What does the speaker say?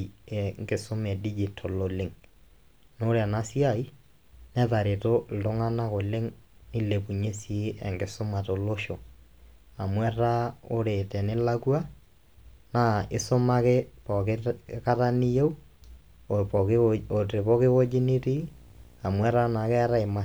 enkisuma e dijital oleng, naa ore ena siai netareto iltung'anak oleng' nelepunye sii enkisuma tolosho amu etaa kore tenilakua naa isuma ake pooki kata niyeu o poki o te poki woji nitii amu ketaa naa keetai